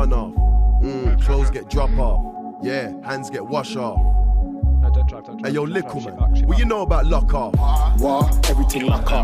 ton off. Mm. Clothes get drop off. Yeah, hands get wash off. No, don't drive, don't drive. Hey, yo, Lickle, man. What you know about Lockoff? Wah, everything Lockoff.